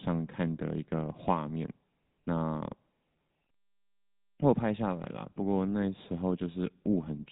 上看的一个画面，那我拍下来了。不过那时候就是雾很